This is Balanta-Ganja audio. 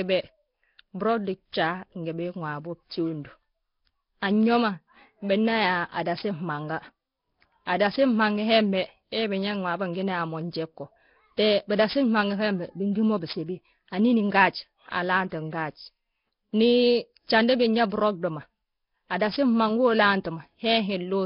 be, brogdi bjaa ngi biin waabo jondi, anyo ma: Biina yaa, adasi fmmaga, adasi fmmangi hembe, hee biñaŋ waabo ngina yaa mo njego. Te bidasi fmmangi fembe bingi mo bisibi, anín ngaaj alaanti ngaaj. Ndi jandi binyaa brogdi ma, adasi fmmangu ulaanti ma hee hi nluusi